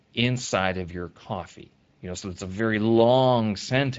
inside of your coffee? You know, so it's a very long sentence,